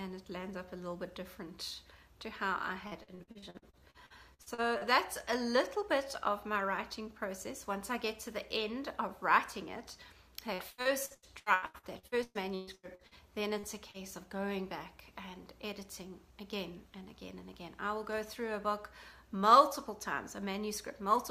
and it lands up a little bit different to how I had envisioned. So that's a little bit of my writing process. Once I get to the end of writing it, that first draft, that first manuscript, then it's a case of going back and editing again and again and again. I will go through a book multiple times, a manuscript multiple